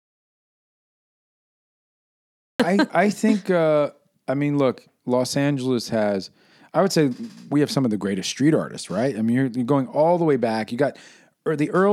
I, mean, I, I, I, think. Uh, I mean, look, Los Angeles has. I would say we have some of the greatest street artists, right? I mean, you're, you're going all the way back. You got or the